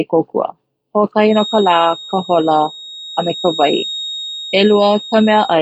kokua, hoʻokahi no ka lā, ka hola a me ka wahi ʻelua ka meaʻai,